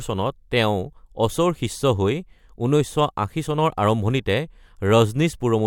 চনত তেওঁ অছ’ৰ শিষ্য হৈ ১৯৮০ চনৰ আৰম্ভণিতে ৰজনীশপুৰমলৈ